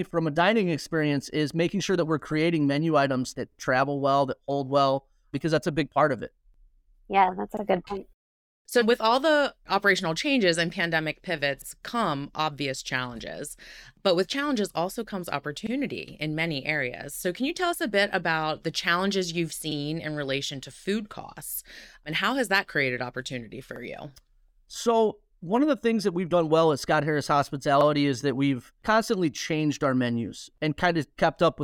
from a dining experience is making sure that we're creating menu items that travel well that hold well because that's a big part of it yeah that's a good point so, with all the operational changes and pandemic pivots come obvious challenges. But with challenges also comes opportunity in many areas. So, can you tell us a bit about the challenges you've seen in relation to food costs and how has that created opportunity for you? So, one of the things that we've done well at Scott Harris Hospitality is that we've constantly changed our menus and kind of kept up with